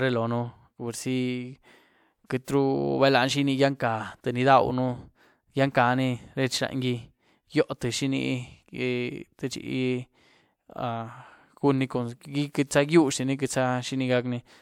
re loën purzi queityru balhlahn xíni gyiánca, tïé ni idauën, gançani derech laígi, gyíó tïé xíni techi a queityzá yuxdini, queityzá xinidi gac´ni